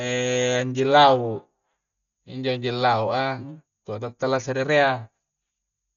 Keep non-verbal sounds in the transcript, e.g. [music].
[hesitation] anjing lau', injo anjing lau' a kul [hesitation] to tattalasa ri area,